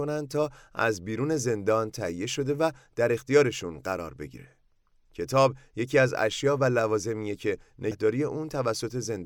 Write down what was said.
کنن تا از بیرون زندان تهیه شده و در اختیارشون قرار بگیره. کتاب یکی از اشیا و لوازمیه که نگهداری اون توسط زندانی